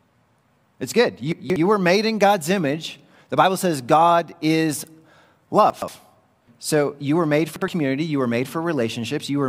It's good. You, you were made in God's image. The Bible says God is love. So you were made for community, you were made for relationships, you were